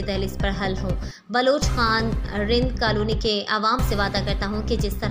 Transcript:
दहलीस पर हल हों बलोच खान रिंद कॉलोनी के आवाम से वादा करता हूँ कि जिस